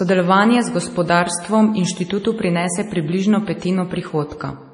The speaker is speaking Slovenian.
Sodelovanje z gospodarstvom inštitutu prinese približno petino prihodka.